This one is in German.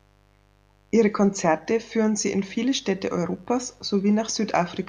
Ihre Konzerte führen sie in viele Städte Europas sowie nach Südafrika.